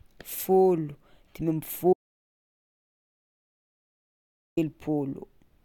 fôlo, dimy ambin'ny fôlo, telopôlo.